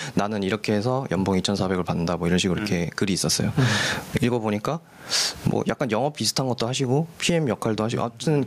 나는 이렇게 해서 연봉 2,400을 받는다 뭐 이런 식으로 음. 이렇게 글이 있었어요. 음. 읽어보니까 뭐 약간 영업 비슷한 것도 하시고 PM 역할도 하시고 아무튼